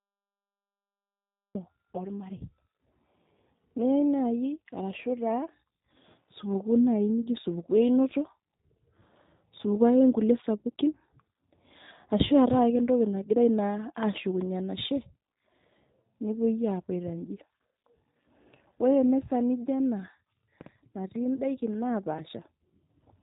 olmarei, niany naji naijio naji supuku einoto supuku kulie sapukin ashu etae ake entoki nangirae ashukunyie enashe, nepoi aboita inji, ore emisa naijio ena, nati idaikin napasha